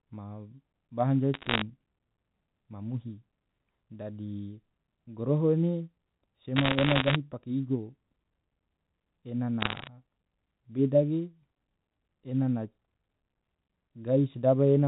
ma bahan zaitun ma muhi dadi goroho ne sema ona gahi pake igo ena na beda ge ena na gai sedaba ena